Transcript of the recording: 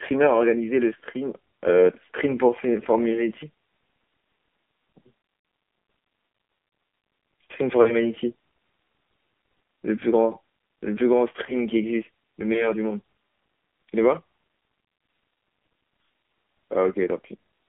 streamer a organisé le stream, euh, Stream for, for Humanity? Stream for Humanity, le plus grand, le plus grand stream qui existe, le meilleur du monde. Tu le vois? Ah ok, tant pis,